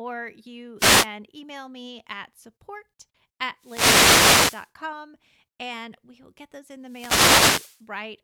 or you can email me at support at lynnniehaus.com and we will get those in the mail to you right